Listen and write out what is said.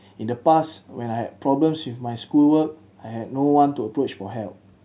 in the past when I have problems with my schoolwork I had no one to approach for help